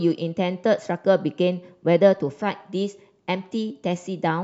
you intent struggle begin whether to flag these empty taxi down